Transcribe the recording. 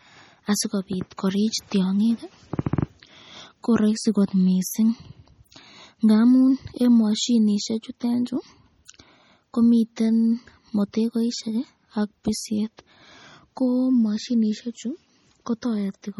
asikobit korich tyongik koraisi kot mising , ngamun eng mashinishek chutenchu komiten matekoisyek ak bisek ,ko mashinishek chu kotareti